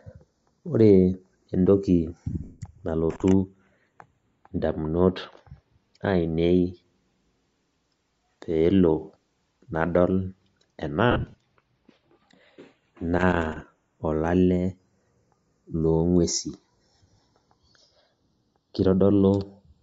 Ore entoki nalotu indamunot ainei pelo nadol ena naa olale loongwesi .Kitodolu